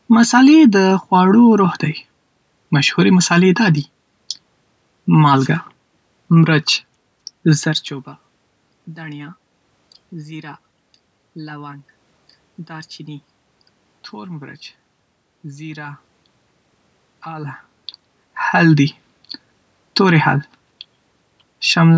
مصالحې د خواړو روح دي. مشهورې مصالحې دا دي: مالګه، مرچ، زردچوبه، دڼیا، زیره، لونګ، دارچیني، تور مرچ، زیره، اله، هلدی، توری هل، شملال،